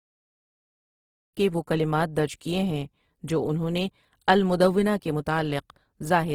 امام سحنون کے وہ کلمات درج کئے ہیں جو انہوں نے المدونہ کے متعلق ظاہر